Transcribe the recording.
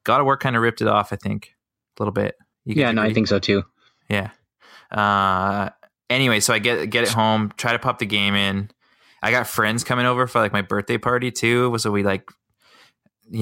God of War kind of ripped it off, I think, a little bit. yeah, agree? no, I think so too. Yeah. Uh, anyway, so I get get it home, try to pop the game in. I got friends coming over for like my birthday party too. So we like, you